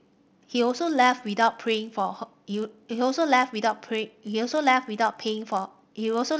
he also left without playing for her you he also left without play he also left without paying for he also